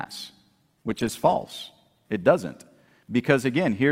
which is false. It doesn't. Because again, here's